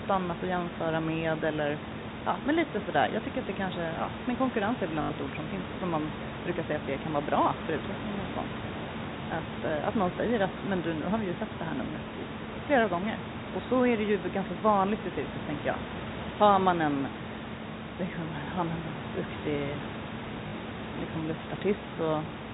annat att jämföra med eller ja, men lite sådär. Jag tycker att det kanske, ja, men konkurrens är väl ändå ett ord som finns som man brukar säga att det kan vara bra för utveckling av konst. Att, eh, att någon säger att men du, nu har vi ju sett det här numret i flera gånger. Och så är det ju ganska vanligt i cirkus, tänker jag. Har man en, liksom, har man en duktig liksom, luftartist så,